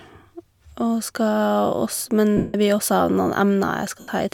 og skal ogs Men blir også av noen emner jeg skal ta i